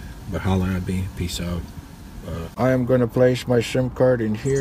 but holla at me. Peace out. Uh, I am going to place my SIM card in here.